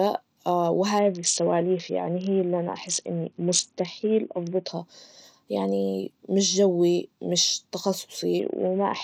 وهذي السوالف يعني هي اللي انا بحس إني مستحيل اظبطها, يعني مش جوي, مش تخصصي, وما